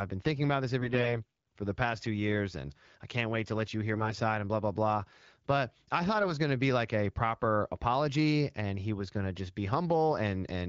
I've been thinking about this every day for the past two years, and I can't wait to let you hear my side and blah blah blah. But I thought it was going to be like a proper apology, and he was going to just be humble and and